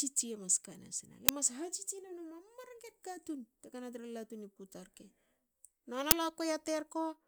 hatsitsi e mas ka nasne. Mas hatsitsi enum a mamana marken katun te kana tra latu ni puta rke. Nalu a kwei a terko